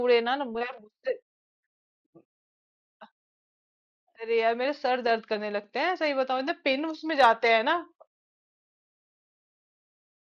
उड़े ना ना, मुझे अरे यार मेरे सर दर्द करने लगते हैं सही बताऊं इतने पिन उसमें जाते हैं ना